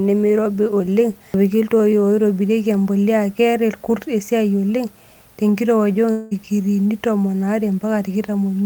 nemeirobi oleng' napiki iltoi oitobiriek embuliya. Kees irkurt esiai oleng' tenkirowuaj o ndikiriini tomon are mpaka tikitam